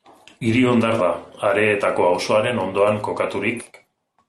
Hiri hondartza da, Areetako auzoaren ondoan kokaturik